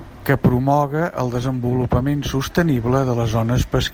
que promoga el desenvolupament sostenible de les zones